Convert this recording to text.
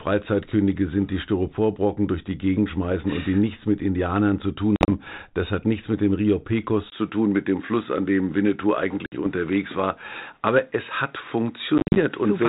Freizeitkönige sind, die Styroporbrocken durch die Gegend schmeißen und die nichts mit Indianern zu tun haben. Das hat nichts mit dem Rio Pecos zu tun, mit dem Fluss, an dem Winnetou eigentlich unterwegs war. Aber es hat funktioniert. Super. Und